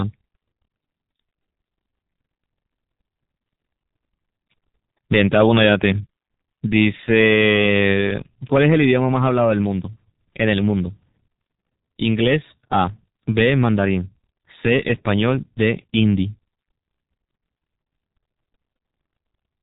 Bien, te hago una ya a ti. Dice, ¿cuál es el idioma más hablado del mundo? En el mundo. Inglés, A. B, mandarín. C, español. D, hindi.